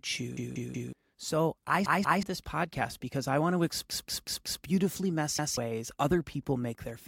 choose. So I started this podcast because I want to explore the beautifully messy ways other people make their